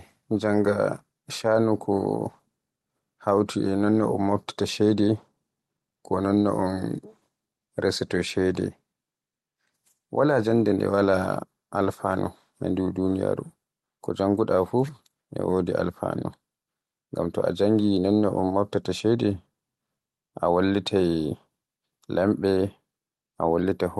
jannga shaanu ko hawti e non no un moftata ceede ko non un resoto ceede. Wala jannde nde wala alfanu e ndu duniyaaru, ko janngu ɗa fuf, e wodi alfanu. Ngam to a janngi non no un moftata ceede a wallitay lamɓe a wallitay